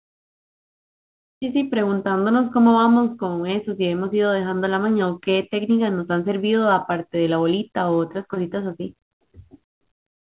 sí, sí, preguntándonos cómo vamos con eso, si hemos ido dejando la maña o qué técnicas nos han servido aparte de la bolita o otras cositas así.